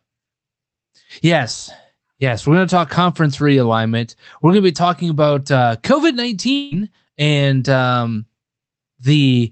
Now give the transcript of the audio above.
Yes, yes, we're going to talk conference realignment. We're going to be talking about uh, COVID 19 and um, the